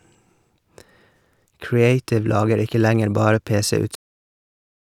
Creative lager ikke lenger bare pc-utstyr.